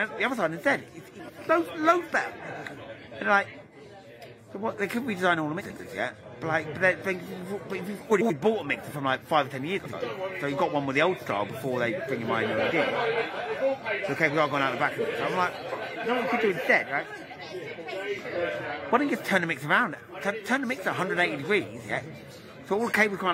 out the other side instead. It's, it's loads, loads better. And like, so what, they could redesign all the mixers, yeah? But like, but, they, but if you've already bought a mixer from like five or ten years ago, so you got one with the old style before they bring you my new idea. So the cable got gone out the back of it. So I'm like, you know what you could do instead, right? Why don't you just turn the mix around? turn the mix 180 degrees, yeah? So all the cables come out